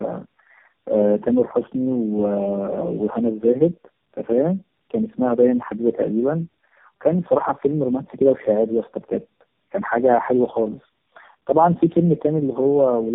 آه، تامر حسني و... آه، وهنا الزاهد انت فاهم كان اسمها باين حبيبة تقريبا كان صراحة فيلم رومانسي كده وشاعري يا اسطى بجد كان حاجة حلوة خالص طبعا في فيلم تاني اللي هو